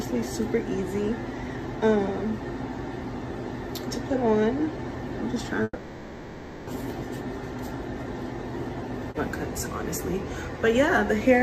honestly super easy um, to put on. I'm just trying my cuts, honestly. But yeah, the hair